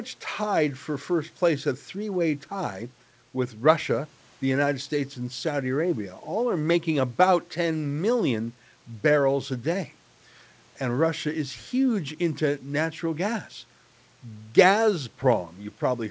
much tied for first place, a three way tie with Russia, the United States, and Saudi Arabia. All are making about 10 million barrels a day. And Russia is huge into natural gas. Gazprom, you've probably